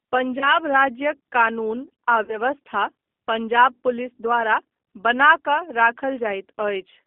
पञ्जाब राज्यक कानून आ व्यवस्था पञ्जाब पुलिस द्वारा बना कऽ राखल जाइत अछि।